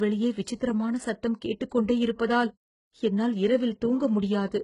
வெளியே விசித்திரமான சத்தம் கேட்டுக்கொண்டே இருப்பதால் என்னால் இரவில் தூங்க முடியாது.